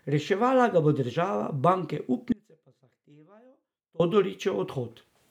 Reševala ga bo država, banke upnice Todorićev odhod.